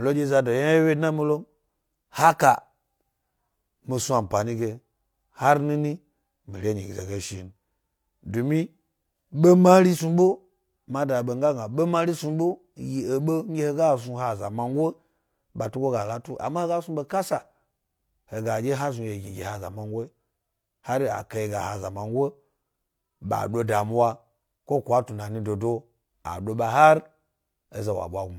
lo dye zabo yna wye wye dna mi lo mi haka mi snu ampani ge har mini mi re nyize ge shi dumi ɓe mari snu ɓe ma da ɓe mi ga gna ve mari snu ɓe yiebe nɗye he ga snu he azaman ɓa tugo ga latu. ama nɗye ha znuye gni azamango ɓaado demuwa ko kwa tunani dodo ado damuwa ko kwa tunani dodo ado ɓa har ezawa bwa